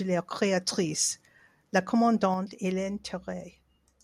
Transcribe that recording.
leur créatrice, la commandante Hélène Terré.